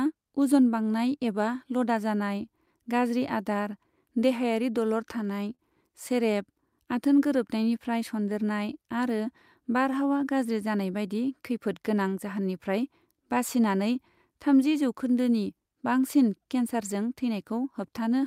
उजन बांनाय एबा लदा जानाय, गाज्रि आदार, देहायारि दलर थानाय, सेरेब, आथोन गोरबनायनिफ्राय सन्देरनाय आरो बारहावा गाज्रि जानायबादि खैफोदगोनां जाहोननिफ्राय बासिनानै थामजि जौखोनदोनि बांसिन केन्सारजों थैनायखौ होबथानो